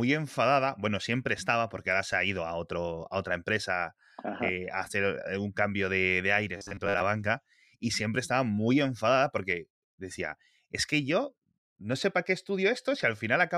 enfadada, bueno, siempre estaba porque ahora se ha ido a, otro, a otra empresa eh, a hacer eh, un cambio de, de aires dentro de la banca. Y siempre estaba muy enfadada porque decía, es que yo no sé para qué estudio esto si al final acabo